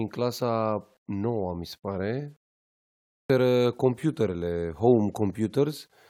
clasa 9, mi se pare, apăruseră computerele, home computers,